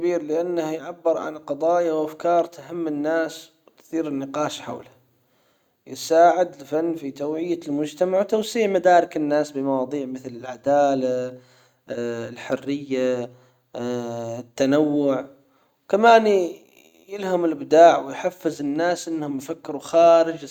كبير لنه يعبر عن قضايا وافكار تهم الناس تثير النقاش حوله. يساعد الفن في توعية المجتمع وتوسيع مدارك الناس بمواضيع مثل العدالة الحرية التنوع كمان يلهم الابداع ويحفز الناس انهم يفكروا خارج